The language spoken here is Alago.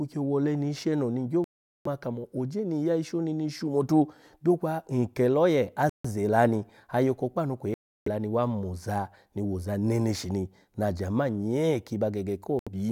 kwikye wole isheno ni ngyo ma kamo oje ni nyya ishi oni ni shumotu dun kwa nkela oye, azela ni yoko kpa anu kweyi ela ni wa moza ni woza neneshi ni na ajama nyee kiba gege ko gbimu